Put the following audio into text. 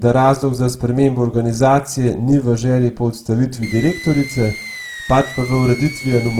da razlog za spremembo organizacije ni v želji po odstavitvi direktorice, pač pa v ureditvi